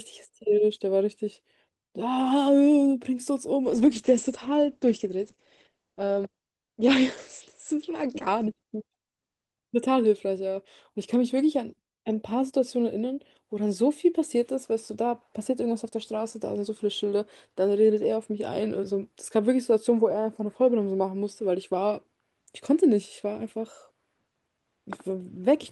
richtig hysterisch, der war richtig, ah, äh, bringst du uns um? Also wirklich, der ist total durchgedreht. Ähm, Ja, ja, das ist mal gar nicht gut. Total hilfreich, ja. Und ich kann mich wirklich an ein paar Situationen erinnern, wo dann so viel passiert ist, weißt du, da passiert irgendwas auf der Straße, da sind so viele Schilder, dann redet er auf mich ein. Also, es gab wirklich Situationen, wo er einfach eine Vollbremsung machen musste, weil ich war, ich konnte nicht, ich war einfach ich war weg, ich